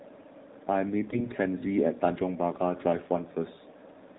I am meeting Kenzie at Tanjong Pagar Drive one first